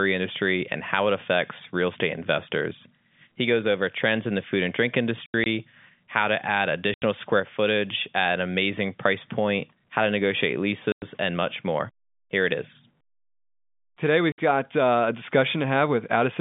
industry and how it affects real estate investors. He goes over trends in the food and drink industry, how to add additional square footage at an amazing price point, how to negotiate leases, and much more. Here it is. Today we've got uh, a discussion to have with Addison